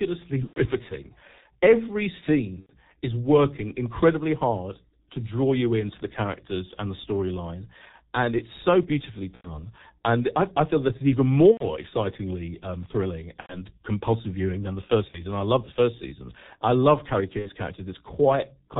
riveting every scene is working incredibly hard to draw you into the characters and the storyline. And it's so beautifully done. And I, I feel this is even more excitingly um, thrilling compulsive viewing than the first season. I love the first season. I love Carrie Coon's character, this quite kind